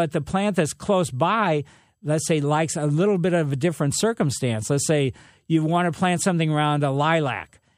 but the plant that's close by, let's say, likes a little bit of a different circumstance. Let's say you want to plant something around a lilac,